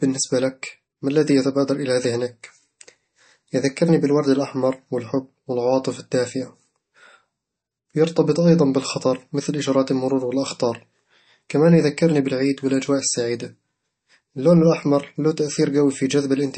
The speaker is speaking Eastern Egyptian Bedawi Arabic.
بالنسبة لك؟ ما الذي يتبادر إلى ذهنك؟ يذكرني بالورد الأحمر والحب والعواطف الدافئة بيرتبط أيضًا بالخطر مثل إشارات المرور والأخطار كمان يذكرني بالعيد والأجواء السعيدة اللون الأحمر له تأثير قوي في جذب